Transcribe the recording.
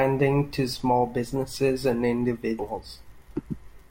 lending to small businesses and individuals.